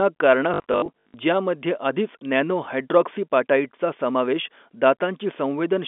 या कारणास्तव ज्यामध्ये आधीच नॅनो हायड्रॉक्सीपाटाइटचा समावेश दातांची संवेदनशीलता